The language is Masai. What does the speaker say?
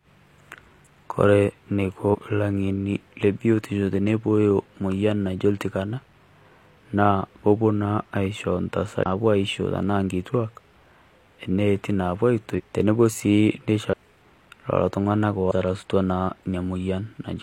Kore neiko laing'eni le biotisho teneibooyo moyian najo ltikana naa kopoo naa aishoo ntasatii napoo aishoo tana nkitwaak eneeti napoo aitoipore teneboo sii nichoori lolo iltung'anak o tarasutwa naa enia moyian najo